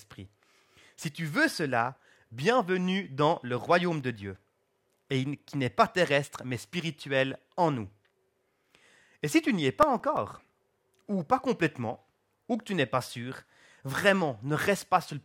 Si tu veux cela, bienvenue dans le royaume de Dieu, et qui n'est pas terrestre mais spirituel en nous. Et si tu n'y es pas encore, ou pas complètement, ou que tu n'es pas sûr, vraiment, ne reste pas sur le